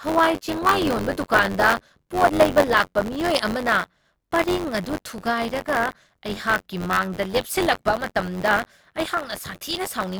ꯍꯋꯥꯏ ꯆꯦꯡꯋꯥꯏ ꯌꯣꯟꯕ ꯗꯨꯀꯥꯟꯗ ꯄꯣꯠ ꯂꯩꯕ ꯂꯥꯛꯄ ꯃꯤꯑꯣꯏ ꯑꯃꯅ ꯄꯔꯤꯡ ꯑꯗꯨ ꯊꯨꯒꯥꯏꯔꯒ ꯑꯩꯍꯥꯛꯀꯤ ꯃꯥꯡꯗ ꯂꯦꯞꯁꯤꯜꯂꯛꯄ ꯃꯇꯝꯗ ꯑꯩꯍꯥꯛꯅ ꯁꯥꯊꯤꯅ ꯁꯥꯎꯅꯤꯡꯈꯤ꯫